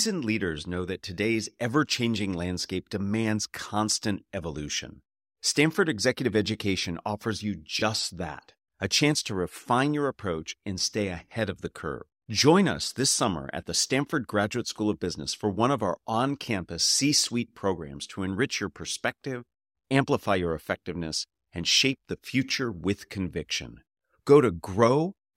leaders know that today's ever changing landscape demands constant evolution. Stanford Executive Education offers you just that a chance to refine your approach and stay ahead of the curve. Join us this summer at the Stanford Graduate School of Business for one of our on campus C suite programs to enrich your perspective, amplify your effectiveness, and shape the future with conviction. Go to